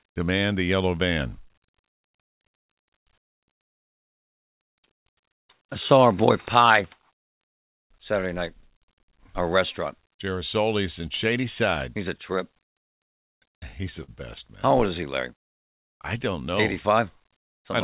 demand the yellow van. I saw our boy Pie Saturday night, a restaurant. Gerasoli's in Shadyside. He's a trip. He's the best, man. How old is he, Larry? I don't know. 85? I don't